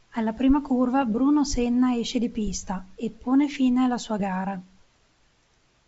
Alla prima curva Bruno Senna esce di pista e pone fine alla sua gara.